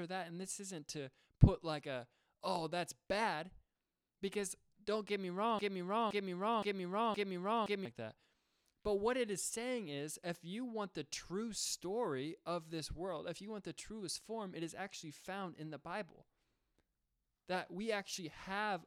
or that, and this isn't to put like a, oh, that's bad, because don't get me wrong, like that. But what it is saying is if you want the true story of this world, if you want the truest form, it is actually found in the Bible. That we actually have